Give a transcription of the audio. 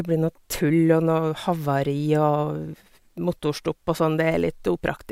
blir noe tull og noe havari og motorstopp og sånn, det er litt upraktisk.